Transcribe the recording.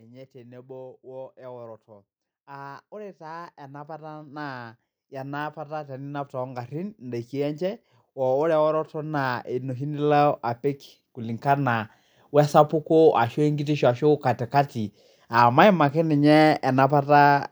enye tenebo eroroto ore enapata na ena teninap tondakin endaa enye ore eoroto na enoshi niko apik kulingana wesapuko maimaki enapata